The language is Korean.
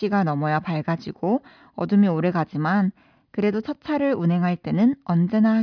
넘어야 밝아지고 어둠이 오래 가지만 그래도 첫 차를 운행할 때는 언제나